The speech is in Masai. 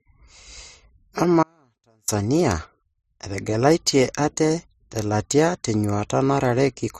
Ama, Tanzania etegelaitie ate telatia tenyuata narareki